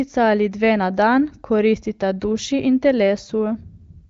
ali dve na dan koristita duši in telesu.